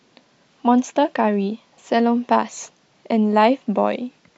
Monster Curry Salonpas and Lifebuoy